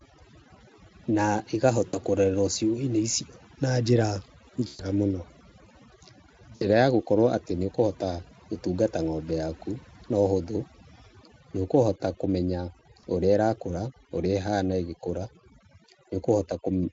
na cikahota kũrerwo ciugo-inĩ icio na njĩra njega mũno, njĩra ya atĩ nĩ ũkohota gũkorwo ũgĩtungata ng'ombe yaku na ũhũthũ, nĩ ũkũhota kũmenya ũrĩa ĩrakũra, ũrĩa ĩhana ĩgĩkũra , nĩ ũkũhota